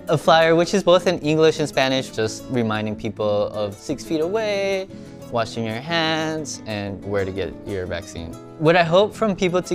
a flyer which is both in English and Spanish, just reminding people of six feet away, washing your hands, and where to get your vaccine. What I hope from people to